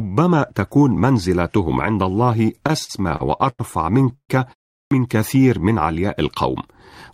فربما تكون منزلتهم عند الله اسمى وارفع منك ومن كثير من علياء القوم